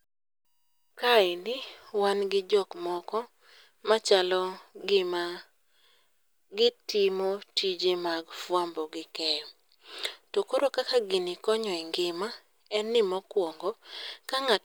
Kaendi wan gi jok moko machalo gima gitimo tije mag fwambo gi keyo, to koro kaka gini konyo e ngima en ni mokwongo ka ng'ato